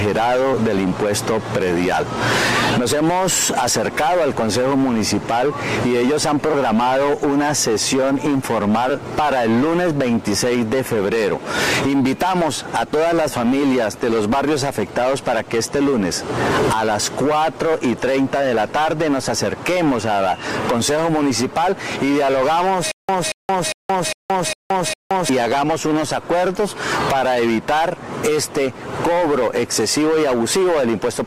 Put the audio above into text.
exagerado del impuesto predial. Nos hemos acercado al Consejo Municipal y ellos han programado una sesión informal para el lunes 26 de febrero. Invitamos a todas las familias de los barrios afectados para que este lunes a las 4 y 30 de la tarde nos acerquemos al Consejo Municipal y dialogamos, y hagamos unos acuerdos para evitar este cobro excesivo y abusivo del impuesto